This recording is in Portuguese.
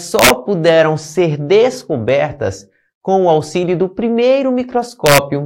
só puderam ser descobertas com o auxílio do primeiro microscópio,